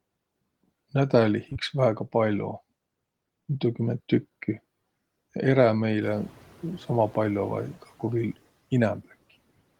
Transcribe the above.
nädälih iks väega pall'o, mitukümmend tükkü. Erämeile sama pall'o vai kaeq ku viil inämb äkki.